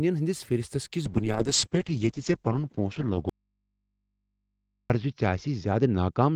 ہٕنٛدس فہرست کس بنیادس پیٹھ ییٚتہ ژےٚ پنن پونٛسہٕ لگوومت ڈر ز ژےٚ آسہ زیٛادٕ ناکام